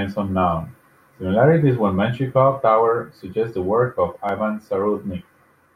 unknown; similarities with Menshikov Tower suggest the work of Ivan Zarudny.